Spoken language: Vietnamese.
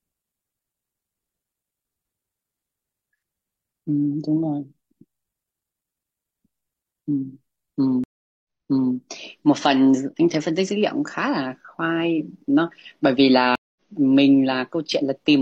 Ừ, đúng rồi. Ừ. Ừ. Một phần anh thấy phân tích dữ liệu cũng khá là khoai nó bởi vì là mình là câu chuyện là tìm